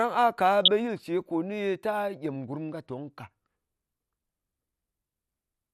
a ka, ɓe yɨl ce kò ni ta gyem gurm kake tong ka.